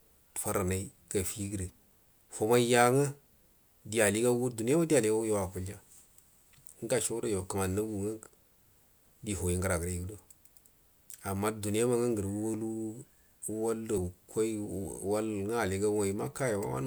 farranai gafigədə humaiya ngə dialigaugə duniyama dialiga u gəyo akulja nga sogədo yo kəmani naga ngə hagai ngəra gəre yogədo amma duniya mangə ngəra gəre yogədo akoi ai makayo wanə